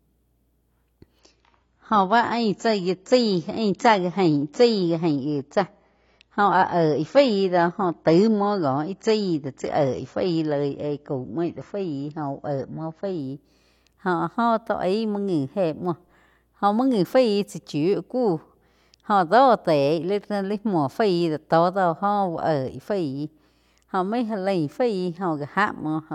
Joh bá ain cha gi chái ain cha ga jain ga jain chái gáh jaín gi tzáh óh áh oig faí doh joh taig múo koh ih chaí doh tsi oig fai loi éh kauh muo ih do faí úh éh múo faí joh áh joh tó aig múo ngi éh múo joh múo ngi faí cha chíu kuhn joh do teí li muo faí do tóh joh úh oig faí, joh aí já lan faí joh áh múo